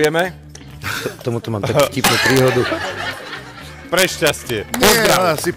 Ďakujeme. Tomuto mám takú vtipnú príhodu. Prešťastie. Pozdrav. Nie, si